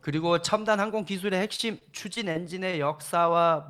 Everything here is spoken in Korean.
그리고 첨단 항공 기술의 핵심 추진 엔진의 역사와